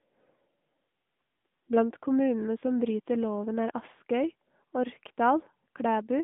Blant kommunene som bryter loven er Askøy, Orkdal, Klæbu,